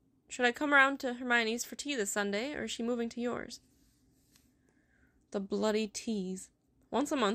should I come around to Hermione's for tea this Sunday, or is she moving to yours? The bloody teas. Once a month